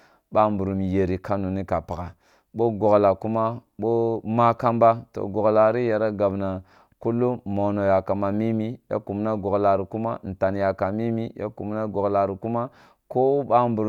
bamburum yeri ka mni ka pakha. Bo gogla kuma bo ma kamba to gogla ri yara gabna kullum mono yakam a mini ya kumna gogla ri kuma ntam yakam a mimi ya kumna gogla ri kuma ko bamburum